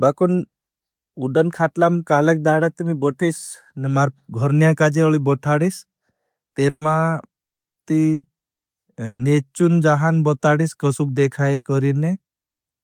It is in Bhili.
बाकुन उड़न खाटलाम कालक दाले ती मी बोठीश ने मार घ़र्णिया काजे वली बोठाडीश। तेर मा ती नेचुन जहान बोठाडीश कशुब देखाये करेने